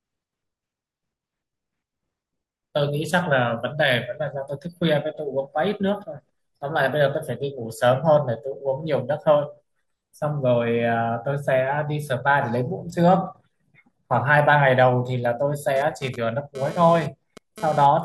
tôi nghĩ chắc là vấn đề vẫn là do tôi thức khuya với tôi uống quá ít nước thôi tóm lại bây giờ tôi phải đi ngủ sớm hơn để tôi uống nhiều nước hơn xong rồi à, tôi sẽ đi spa để lấy mụn trước khoảng hai ba ngày đầu thì là tôi sẽ chỉ rửa nước muối thôi sau đó